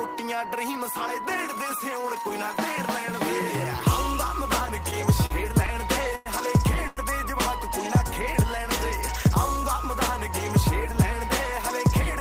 ਕੋਟੀਆਂ ਡਰੀਮ ਸਾਲੇ ਦੇੜ ਦੇ ਸਿਉਣ ਕੋਈ ਨਾ ਦੇੜ ਲੈਣ ਦੇ ਆਉਂਗਾ ਮਦਾਨ ਗੇਮ ਛੇੜ ਲੈਣ ਦੇ ਹਲੇ ਖੇਡਦੇ ਜਵਾਕ ਕੋਈ ਨਾ ਖੇਡ ਲੈਣ ਦੇ ਆਉਂਗਾ ਮਦਾਨ ਗੇਮ ਛੇੜ ਲੈਣ ਦੇ ਹਲੇ ਖੇਡਦੇ